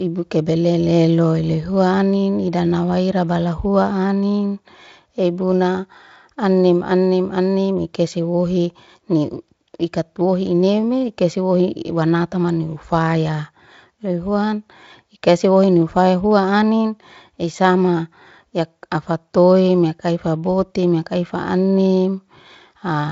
ibu kebele loy huan idana waira bala hua anin, ebuna aninm anim anim ikese wohi ni ikat wohi ineme ikasa si wohi iwana tamani ufaya, loy huan ikai wohini ufaya hua anin esama yak afatoim yak kaifa botem yak kaifa anin